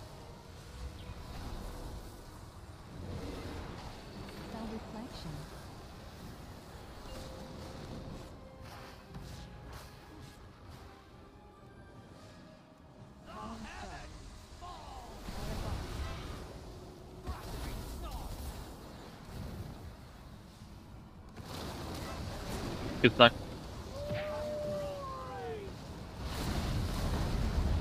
gesagt